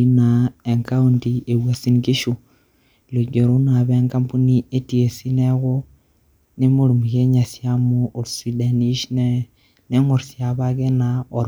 enkaunit ewuasin nkishu loigero naapa enkampunii ee TSC neme olmukenya siii osidani nemenasiake apake